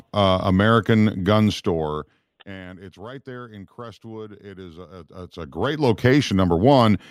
uh, American gun store, and it's right there in Crestwood. It is a, a, it's a great location, number one.